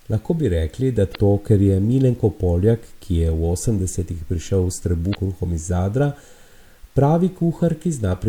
Lahko bi rekli, da zato, ker je Milenko Poljak, ki je v osemdesetih prišel s trebuhom kruhom iz Zadra, pravi kuhar, ki zna